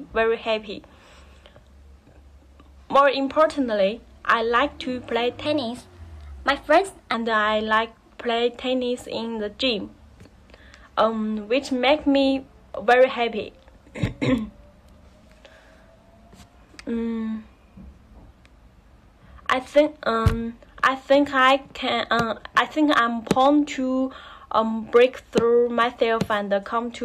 very happy. More importantly, I like to play tennis. My friends and I like play tennis in the gym, um, which make me very happy. um, I think um I think I can um I think I'm born to um break through myself and uh, come to